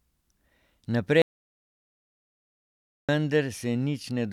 Naprej vendar se nič ne